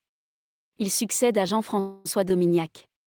Il succède à Jean-François Dominiac.